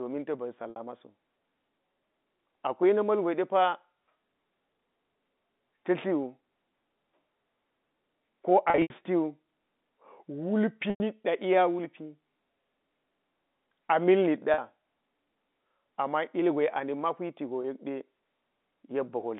domin ta bal salamaso akwai na malgwedepa ta flau ko a yisiwu wulpi nitda iya wulpi amil nitda amman ilgwe a nikman huitigo yekbi koltuk